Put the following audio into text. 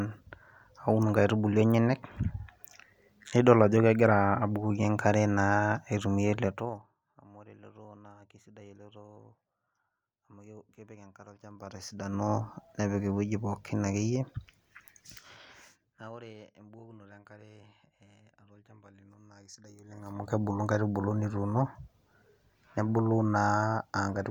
aun nkaitubulu enyenak naa idol ajo kegira abukoki enkare naa aitumiyia ele too amu ore ele too naa keisidai ele too amu kepiki enkare olchampa tesidano nepik eweji pookin ,naa ore embukokinoto enkare olchampa lino naa keisidai oleng amu kebulu nkaitubulu nituuno, nebulu naa aa nkaitubulu